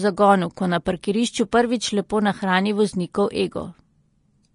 zagonu, ko na parkirišču prvič lepo nahrani voznikov ego.